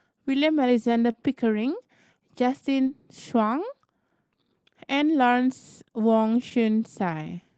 William Alexander Pickering Justin Zhuang and Lawrence Wong Shyun Tsai